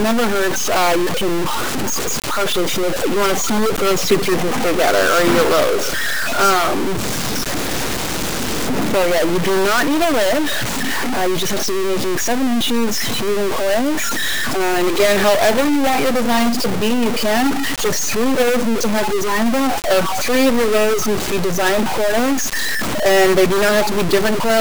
never hurts. Uh, you can partially smooth, but you want to smooth those two pieces together or your rows. Um, so yeah, you do not need a lid. Uh, you just have to be making seven inches using coils. Uh, and again, however you want your designs to be, you can. Just three rows need to have designs on, or three of your rows need to be designed coils. And they do not have to be different coils.